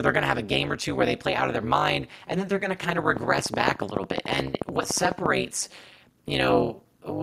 they're going to have a game or two where they play out of their mind, and then they're going to kind of regress back a little bit. And what separates you know,